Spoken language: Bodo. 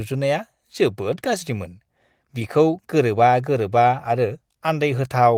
सुजुनाया जोबोद गाज्रिमोन। बिखौ गोरोबा-गोरोबा आरो आन्दायहोथाव